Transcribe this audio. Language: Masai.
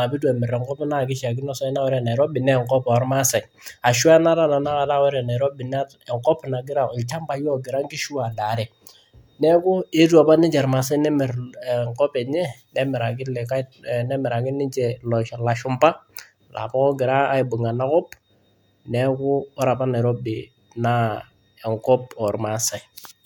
etonemir nkop nia keishiakino kore nairobi naa nkop lmaasae ashu anata tata kore nairobi naa nkop nagira olshambai ogira ngishu aadare neeku eetuo apa ninche lmaasae nemir nkop enye nemiraki niche lashumba laapa egira aibug anakop neeku kore nairobi naa enkop elmasae. Kore apa nanu abulu ara kiti naa kinosakini apa yiok ajoki kore nairobi na nkop apa elmasae naaku kore apa nkarna naji nairobi naa keing'ua nkarna naji enkare nairobi etiu ake tanakata ana enarok naji enkare narok, naakore apa nairobi naa nkop elmasae apa nia amu kore apa losho lekenya naa naa lmaasae apa lorikito telakwani ashu atedukuya amu kore apa losho lelmasani naa kop naa losho apa ogol ninye oleng kore apa nairobi tenelikini yuo tenkatitin naa kore apa nairobi naa nkop lmaasae neponu ninye loreren noponu aibelekeny ana arnaa naji enkare nairobi metaa keji nairobi naa peji tanakata kore nairobi naa keshulakino nkabilariti pooki amu melosho eje kore ene naa nepooki ngae amu kore apa nairobi naa nkop lmaasae Ina Kore keishiakino apa kore lmaasae tankata apa naa etonemir nkop nia keishiakino kore nairobi naa